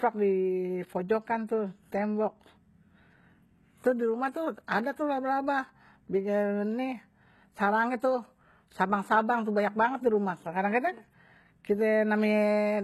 di pojokan, tembok. Di rumah tu ada laba-laba. Ini sarangnya tu sabang-sabang banyak banget di rumah. Kadang-kadang kite namanya